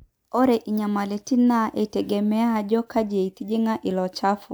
ore inyamalitin naa eitegemea ajo kaji etijing'a ilo chafu